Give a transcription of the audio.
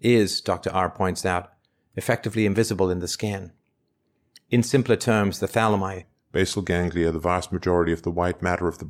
is, Dr. R points out, effectively invisible in the scan. In simpler terms, the thalami, basal ganglia, the vast majority of the white matter of the